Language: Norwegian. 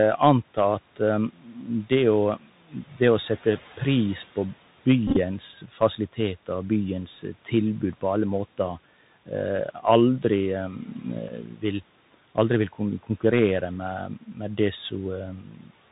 anta at det å det å sette pris på byens fasiliteter og byens tilbud på alle måter, aldri vil aldri vil kunne konkurrere med med det som